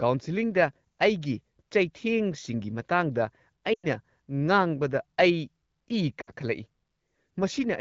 ꯀꯥꯎꯟꯁꯦꯜꯂꯤꯡꯗ ꯑꯩꯒꯤ ꯆꯩꯊꯦꯡꯁꯤꯡꯒꯤ ꯃꯇꯥꯡꯗ ꯑꯩꯅ ꯉꯥꯡꯕꯗ ꯑꯩ ꯏ ꯀꯥꯈꯠꯂꯛꯢ꯫ ꯃꯁꯤꯅ